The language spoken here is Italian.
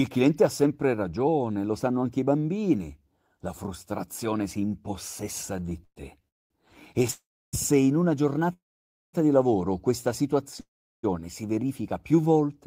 Il cliente ha sempre ragione, lo sanno anche i bambini. La frustrazione si impossessa di te. E se in una giornata di lavoro questa situazione si verifica più volte,